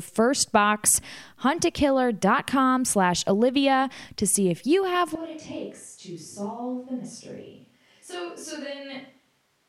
first box. huntakiller.com slash Olivia to see if you have what it takes to solve the mystery. So, so then...